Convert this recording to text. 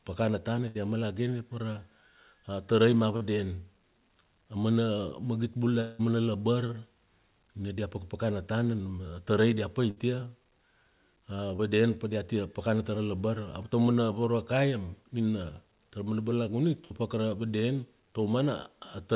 pakana tana dia malagene pa ra tarai ma vaden. A mana magit bula mana labar, nia dia pakapakana tana nam ra tarai dia paitia. A vaden pa diata pakana tara labar. Ta uamana varvakai nina ra, tara uamana balanagunan topaka ra vaden ma tauamana a